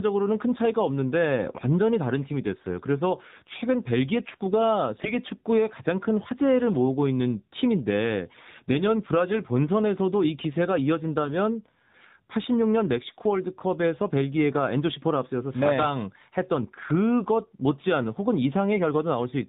기간적으로는 큰 차이가 없는데 완전히 다른 팀이 됐어요. 그래서 최근 벨기에 축구가 세계 축구의 가장 큰 화제를 모으고 있는 팀인데 내년 브라질 본선에서도 이 기세가 이어진다면 86년 멕시코 월드컵에서 벨기에가 엔조 시퍼를 앞세워서 4강 네. 했던 그것 못지않은 혹은 이상의 결과도 나올 수